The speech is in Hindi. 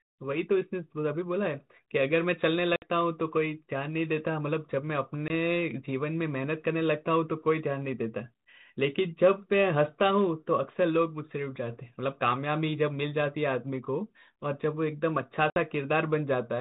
वही तो इसने अभी बोला है कि अगर मैं चलने लगता हूँ तो कोई ध्यान नहीं देता मतलब जब मैं अपने जीवन में मेहनत करने लगता हूँ तो कोई ध्यान नहीं देता लेकिन जब मैं हंसता हूँ तो अक्सर लोग मुझसे रुठ जाते हैं मतलब कामयाबी जब मिल जाती है आदमी को और जब वो एकदम अच्छा सा किरदार बन जाता